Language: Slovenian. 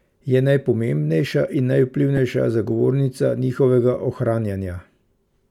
Je najpomembnejša in najvplivnejša zagovornica njihovega ohranjanja.